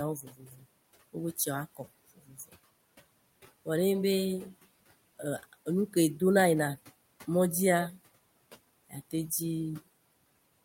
wo vovovo, wobe tsia woakɔ vovovo. Vɔ ne nye be enu ke edona yina mɔ dzia, ya ten dzi